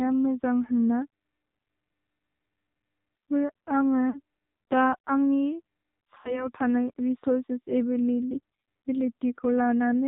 म जन्ग् हन। अन्ग द अन्गि त्सै थन रेसोउर्चेस् अबिलित्य् कोल नने।